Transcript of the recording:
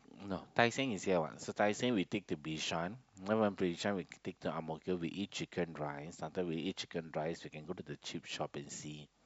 no Tai-Seng is here what so Tai-Seng we take to Bishan then from Bishan we take to Ang-Mo-Kio we eat chicken rice after we eat chicken rice we can go to the cheap shop and see